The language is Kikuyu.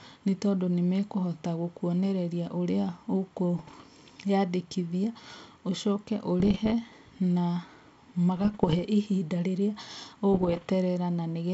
nĩ tondũ nĩ mekũhota gũkwonerĩria ũrĩa ũkũĩyandĩkithia ũcoke ũrĩhĩ na, magakũhe ihinda rĩrĩa ũgweterera na nĩ